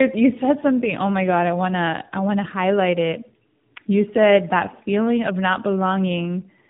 there's you said something. Oh my god, I want to I want to highlight it. You said that feeling of not belonging